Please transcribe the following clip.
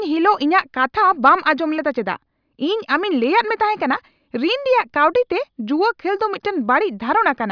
ᱦᱤᱞᱚᱜ ᱤᱧᱟᱜ ᱠᱟᱛᱷᱟ ᱵᱟᱢ ᱟᱸᱡᱚᱢ ᱞᱮᱫᱟ ᱪᱮᱫᱟᱜ ? ᱤᱧ ᱟᱢᱤᱧ ᱞᱟᱹᱭᱟᱫ ᱢᱮ ᱛᱟᱦᱮᱸᱠᱟᱱᱟ ᱨᱤᱱ ᱨᱮᱭᱟᱜ ᱠᱟᱹᱣᱰᱤᱛᱮ ᱡᱩᱣᱟᱹ ᱠᱷᱮᱞ ᱫᱚ ᱢᱤᱫᱴᱟᱝ ᱵᱟᱹᱲᱤᱡ ᱫᱷᱟᱨᱚᱱᱟ ᱠᱟᱱᱟ